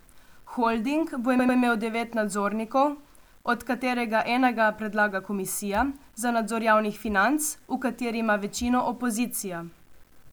Holding bo imel devet nadzornikov, od katerega enega predlaga komisija za nadzor javnih financ, v kateri ima večino opozicija.